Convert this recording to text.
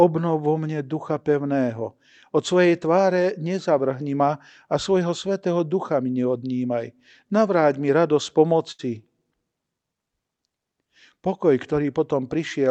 obnov vo mne ducha pevného. Od svojej tváre nezavrhni ma a svojho svetého ducha mi neodnímaj. Navráť mi radosť pomoci Pokoj, ktorý potom prišiel